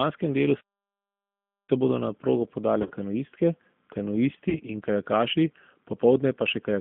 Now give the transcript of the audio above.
dopoldanskem delu se bodo na progo podale kanuistke, kanuisti in kajakaši, popoldne pa še